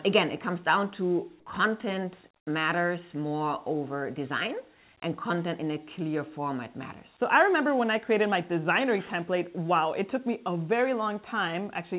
again, it comes down to content matters more over design and content in a clear format matters. So I remember when I created my designery template, wow, it took me a very long time. Actually,